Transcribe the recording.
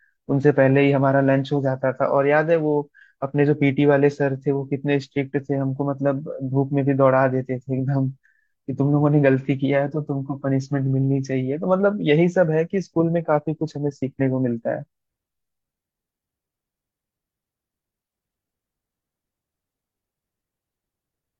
उनसे पहले ही हमारा लंच हो जाता था और याद है वो अपने जो पीटी वाले सर थे वो कितने स्ट्रिक्ट थे हमको मतलब धूप में भी दौड़ा देते थे एकदम कि तुम लोगों ने गलती किया है तो तुमको पनिशमेंट मिलनी चाहिए तो मतलब यही सब है कि स्कूल में काफी कुछ हमें सीखने को मिलता है